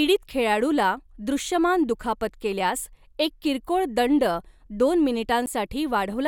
पीडित खेळाडूला दृश्यमान दुखापत केल्यास एक किरकोळ दंड दोन मिनिटांसाठी वाढवला